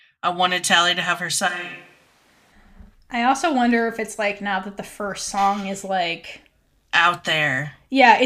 I wanted Tally to have her sight. I also wonder if it's like now that the first song is like out there. Yeah,